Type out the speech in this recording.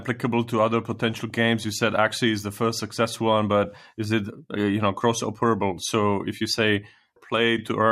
applicable to other potential games? You said Axie is the first successful one, but is it uh, you know cross operable? So if you say play to